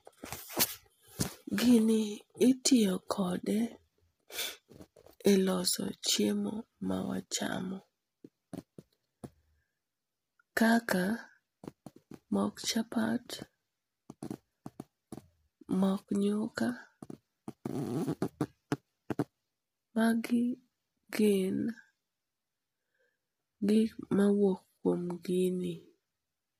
Gini itiyo kode e loso chiemo mawachamo, kaka mok chapat, mok nyuka, magi gin gik mawuok kuom gini,